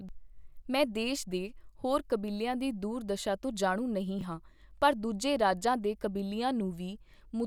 ਮੈਂ ਦੇਸ਼ ਦੇ ਹੋਰ ਕਬੀਲਿਆਂ ਦੀ ਦੁਰਦਸ਼ਾ ਤੋਂ ਜਾਣੂ ਨਹੀਂ ਹਾਂ, ਪਰ ਦੂਜੇ ਰਾਜਾਂ ਦੇ ਕਬੀਲਿਆਂ ਨੂੰ ਵੀ